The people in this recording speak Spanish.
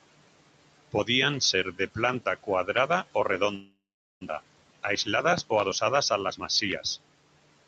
Podían ser de planta cuadrada o redonda, aisladas o adosadas a las masías.